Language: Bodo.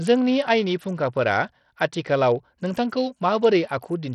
जोंनि आयनि फुंखाफोरा आथिखालाव नोंथांखौ माबोरै आखु